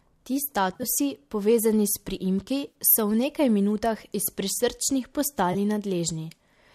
Ti statusi, povezani s priimki, so v nekaj minutah iz prisrčnih postali nadležni.